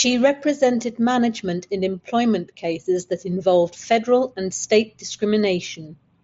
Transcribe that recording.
She represented management in employment cases that involved federal and state discrimination.